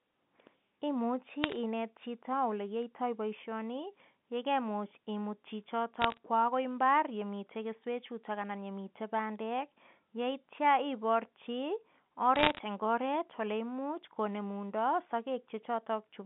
Imuchi ineet chito ole kiyaitoi boisioni, ye kemuch imuut chichoto kwo akoi imbaar yemitei keswchuto anan ye mitei bandek, yeityo iporchi oret eng oret ole imuch konemundoi sokek chechotok chebo